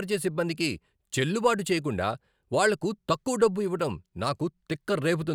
సిబ్బందికి చెల్లుబాటు చేయకుండా వాళ్లకు తక్కువ డబ్బు ఇవ్వడం నాకు తిక్క రేపుతుంది.